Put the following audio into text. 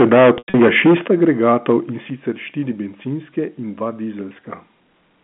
sedaj obsega šest agregatov, in sicer štiri bencinske in dva dizelska.